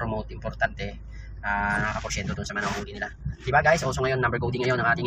ma-promote importante uh, nakakaporsyento doon sa mga nanguhuli nila. 'Di ba guys? O, oh, so ngayon number coding ngayon ng ating